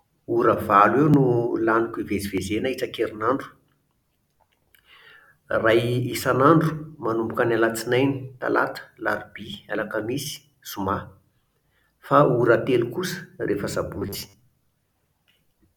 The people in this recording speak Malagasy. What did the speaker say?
Ora valo eo no laniko hivezivezena isankerinandro. Iray isanandro manomboka ny Alatsinainy, Talata, Alarobia, Alakamisy, Zoma. Fa ora telo kosa rehefa Sabotsy